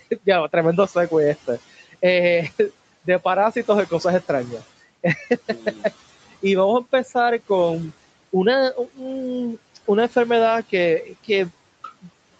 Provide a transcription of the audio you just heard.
de tremendo secuestro. Eh, de parásitos de cosas extrañas. Mm. y vamos a empezar con una, una enfermedad que, que